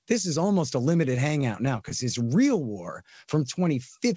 this is almost a limited hangout now because his real war from 2015